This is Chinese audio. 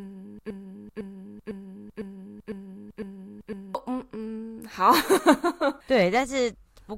嗯我嗯嗯，好，对，但是不